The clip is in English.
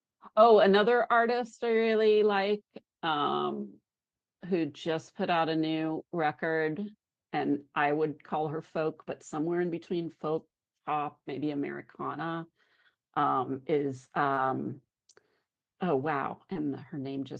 Oh, another artist I really like um who just put out a new record and I would call her folk, but somewhere in between folk, pop, maybe Americana, um is um oh wow and her name just